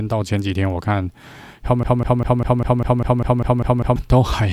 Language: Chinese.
到前几天，我看 h e l m 都还